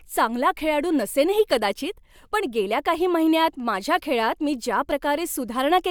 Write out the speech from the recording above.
चांगला खेळाडू नसेनही कदाचित, पण गेल्या काही महिन्यांत माझ्या खेळात मी ज्या प्रकारे सुधारणा